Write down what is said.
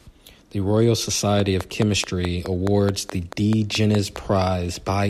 The Royal Society of Chemistry awards the De Gennes Prize